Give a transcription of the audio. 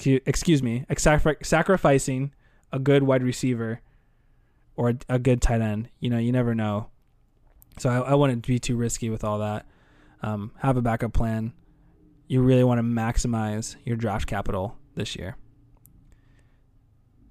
excuse, me, sacrificing a good wide receiver or a, a, good tight end. You know, you never know. So I, I wouldn't be too risky with all that. Um, have a backup plan. You really want to maximize your draft capital this year.